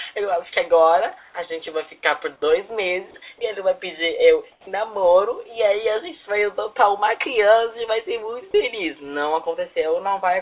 Eu acho que agora a gente vai ficar por dois meses e ele vai pedir eu em namoro e aí a gente vai adotar uma criança e vai ser muito feliz. Não aconteceu, não vai